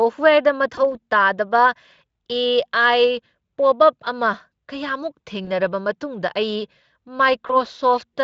ꯁꯣꯐꯠꯋꯦꯌꯔꯗ ꯃꯊꯧ ꯇꯥꯗꯕ A. I. Popup ꯑꯃ ꯀꯌꯥꯃꯨꯛ ꯊꯦꯡꯅꯔꯕ ꯃꯇꯨꯡꯗ ꯑꯩ ꯃꯥꯏꯀ꯭ꯔꯣꯁꯣꯐꯠꯗ